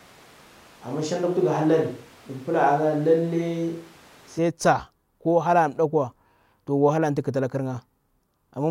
amma shang aku- tu gh hallari anli gapla lelle sai tsa ko haka an nbdalaawa to wahala anti ghu khitala khir nga amma